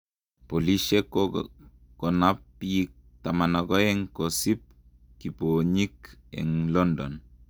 polishek ko konap pik 12,kosip kiponyik en London